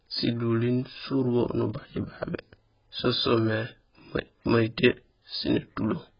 Siduliin surubo nibajé babé so soomé mayitee sén étulo.